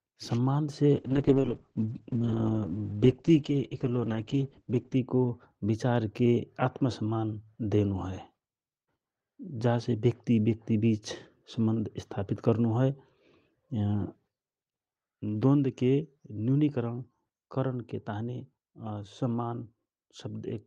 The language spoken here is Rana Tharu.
सम्मानसे न केवल व्यक्तिके इकल्लो नय कि व्यक्तिको विचारके आत्म सम्मान देनो हए जा से व्यक्ति व्यक्ति विच सम्बन्ध स्थापित करनो हए द्वान्दके न्युनिकरनके ताँहि सम्मान शब्द एक